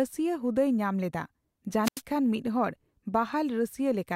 ᱨᱟᱹᱥᱤᱭᱟᱹ ᱦᱩᱫᱟᱹᱭ ᱧᱟᱢᱞᱮᱫᱟ, ᱡᱟᱹᱱᱤᱡᱠᱷᱟᱱ ᱢᱤᱫᱦᱚᱲ ᱵᱟᱦᱟᱞ ᱨᱟᱹᱥᱤᱭᱟᱹ ᱞᱮᱠᱟᱛᱮ